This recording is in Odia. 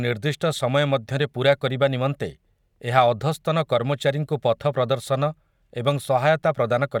ନିର୍ଦ୍ଦିଷ୍ଟ ସମୟ ମଧ୍ୟରେ ପୂରା କରିବା ନିମନ୍ତେ ଏହା ଅଧସ୍ତନ କର୍ମଚାରୀଙ୍କୁ ପଥ ପ୍ରଦର୍ଶନ ଏବଂ ସହାୟତା ପ୍ରଦାନ